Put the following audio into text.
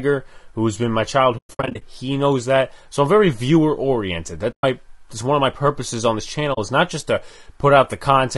who has been my childhood friend, he knows that. So I'm very viewer-oriented. That's my that's one of my purposes on this channel is not just to put out the content